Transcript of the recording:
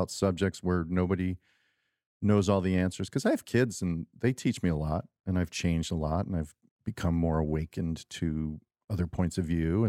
subjects where nobody knows all the answers because I have kids and they teach me a lot and I've changed a lot and I've become more awakened to other points of view